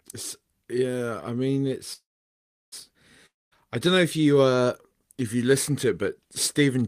It's, yeah, I mean it's. I don't know if you uh if you listen to it, but Steven